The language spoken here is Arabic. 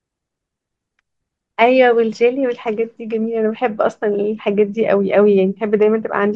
ايوه والجيلي والحاجات دي جميله انا بحب اصلا الحاجات دي قوي قوي يعني بحب دايما تبقى عندي